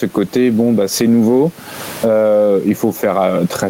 ce côté bon bah c'est nouveau, il faut faire très